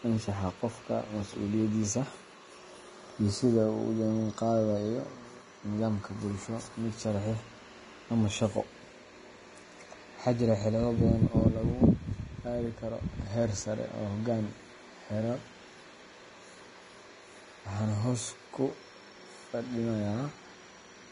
anshaxa qofka, masuuliyaddiisa, iyo sida uu ula jaanqaadayo nidaamka bulsho, mid sharci, ama shaqo. Waxaa jira xeelado badan oo lagu gaari karo heer sare oo hoggaan xeerar, waxaana hoos ku faahfaahinayaa